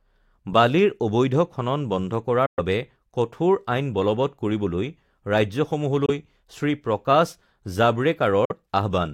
বালিৰ অবৈধ খনন বন্ধ কৰাৰ বাবে কঠোৰ আইন বলবত্ কৰিবলৈ ৰাজ্যসমূহলৈ শ্ৰী প্ৰকাশ জাৱড়েকাৰৰ আহ্বান